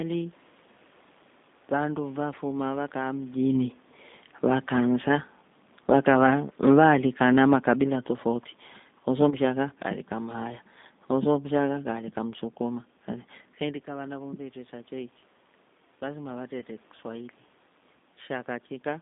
vandu vafuma vakaa mjini vaka ansa vakava vaalikana makabila tofauti oso mshaka kaalika mhaaya. oso mshaka kaalika msukuma kaindika vana vo ve treta choiki lasma vatretre kiswahili kishaka chika